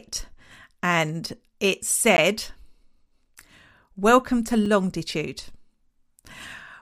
and it said, Welcome to Longitude.